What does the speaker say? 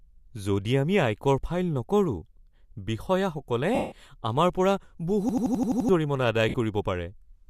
যদি আমি আয়কৰ ফাইল নকৰোঁ, বিষয়াসকলে আমাৰ পৰা বহুত জৰিমনা আদায় কৰিব পাৰে।